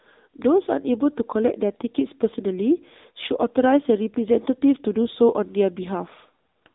those unable to collect their tickets personally should authorise A representative to do so on their behalf